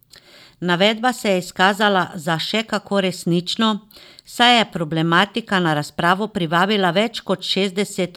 Navedba se je izkazala za še kako resnično, saj je problematika na razpravo privabila več kot šestdeset